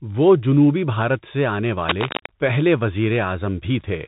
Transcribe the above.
وہ جنوبی بھارت سے آنے والے پہلے وزیر اعظم بھی تھے۔